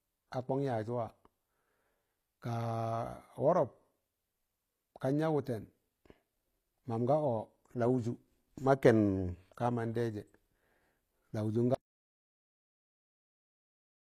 a kong yaz wa, kaa wọrọp kan ya wụtẹn, mam ga ọ laụ jụ makkẹn kạa mandaịzẹ, laụ jụn nga